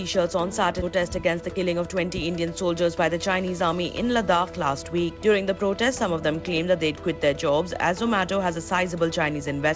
t-shirts on Saturday protest against the killing of 20 Indian soldiers by the Chinese army in Ladakh last week. During the protest, some of them claimed that they'd quit their jobs as Zomato has a sizable Chinese investment